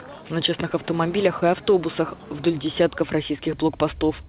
на частных автомобилях и автобусах вдоль десятков российских блокпостов.